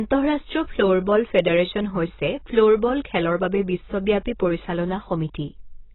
আন্তঃৰাষ্ট্ৰীয় floorball federation হৈছে floorball খেলৰ বাবে বিশ্বব্যাপী পৰিচালনা সমিতি।